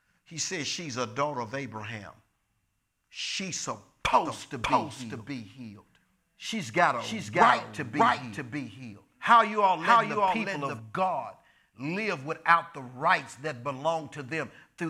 He says she's a daughter of Abraham. She's supposed to be healed. She's got a right to be healed. How you all letting the people of God live without the rights that belong to them through